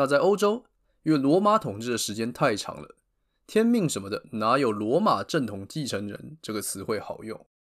在欧洲，因为罗马统治的时间太长了，天命什么的哪有“罗马正统继承人”这个词汇好用，